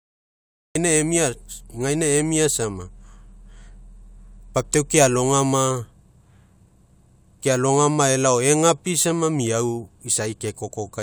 egaina emia sama papiau kea logama kealogama elao egapi sama miau isai kekoko